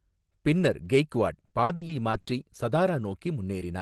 பின்னர், கெய்க்வாட் பாதையை மாற்றி, சதாரா நோக்கி முன்னேறினார்.